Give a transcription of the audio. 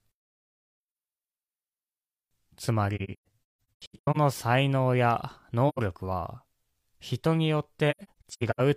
つまり、人の才能や能力は人によって違う